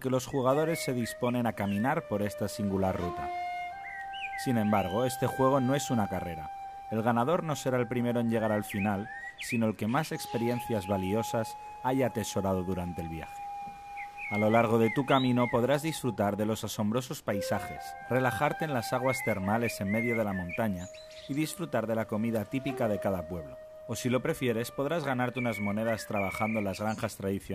que los jugadores se disponen a caminar por esta singular ruta. Sin embargo, este juego no es una carrera. El ganador no será el primero en llegar al final, sino el que más experiencias valiosas haya atesorado durante el viaje. A lo largo de tu camino podrás disfrutar de los asombrosos paisajes, relajarte en las aguas termales en medio de la montaña y disfrutar de la comida típica de cada pueblo. O si lo prefieres, podrás ganarte unas monedas trabajando en las granjas